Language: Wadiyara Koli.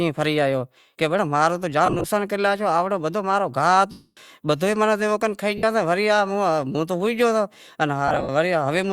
شینہں پھری آیو کہے ماں رو تو جام نکشان کرے لاشو، بدہو ئی ماں رو گاہ ہتو بدہو ئی کھئی گیا وری موں تو ہوئی گیو ورے موں